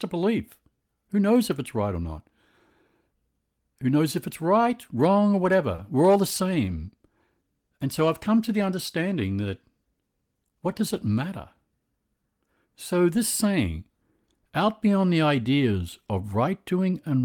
a belief. Who knows if it's right or not? who knows if it's right, wrong, or whatever. We're all the same. And so I've come to the understanding that what does it matter? So this saying, out beyond the ideas of right doing and